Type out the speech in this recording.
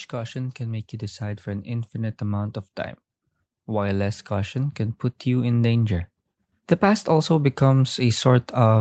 caution can make you decide for an infinite amount of time, while less caution can put you in danger. The past also becomes a sort of